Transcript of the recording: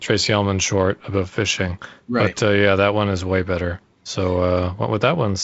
Tracey Ullman short about fishing, right. but uh, yeah, that one is way better. So uh, went with that one